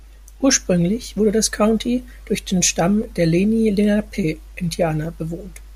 Ursprünglich wurde das County durch den Stamm der Lenni Lenape-Indianer bewohnt.